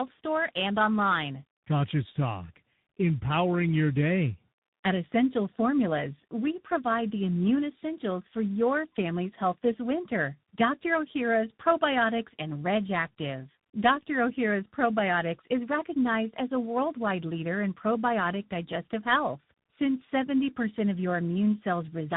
store and online. Conscious Talk, empowering your day. At Essential Formulas, we provide the immune essentials for your family's health this winter. Dr. Ohhira's Probiotics and Reg'Activ. Dr. Ohhira's Probiotics is recognized as a worldwide leader in probiotic digestive health. Since 70% of your immune cells reside